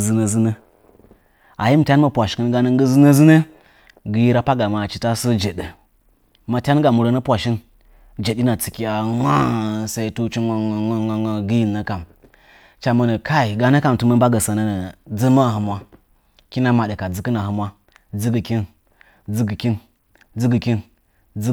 zɨnə zɨnə. A hii mɨ tyanɨmə pwashkɨn nggɨ zɨnə zɨnə, akii rapa gamə achi tasə jeɗə. Ma tyanga murənə pwashin jeɗina tsɨkya'a ngaa. Sai tunchi nga nga nga gɨi kam. Hɨcha monə ganə kam tɨmə mba gə sənə nə'ə dzəmə a humwa. Hɨkin ka dzɨkɨna humwa, dzɨgɨkin, dzɨgɨkin, dzɨgɨkin